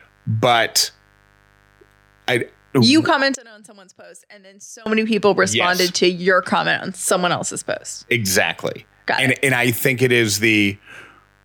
but I. You commented on someone's post, and then so many people responded yes. to your comment on someone else's post. Exactly. Got and it. and I think it is the